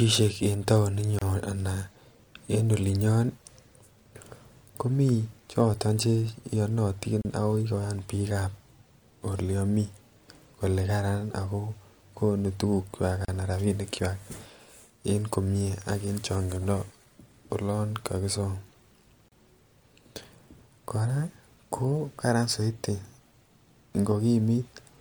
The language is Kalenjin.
benkisiek en taoninyon anan en olinyon ii, komi choton che iyonotin ako kikoyan piikab ole ami, kole karan ako konu tukukchwak anan rabiinikchwak en komie ak en chongindo olon kakisom, kora ko karan zaidi ngokimit